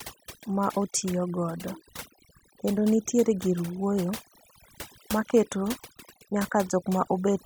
ma otiyo godo kendo nitiere gir wuoyo ma keto nyaka jok ma obet